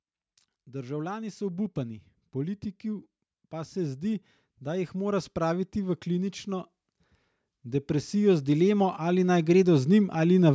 Državljani so obupani, politiku pa se zdi, da jih mora spraviti v klinično depresijo z dilemo, ali naj gredo z njim na